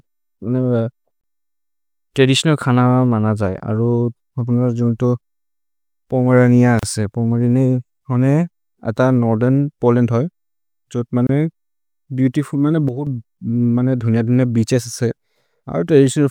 त्रदितिओनल् खन मन जै, अरो जुन्तो पोमेरनिअ असे, पोमेरनिअ होने अत नोर्थेर्न् पोलेन्दर् होइ। जोतो मने बेऔतिफुल् बोहुत् धुनिअ धुने बेअछेस् असे, अरो त्रदितिओनल्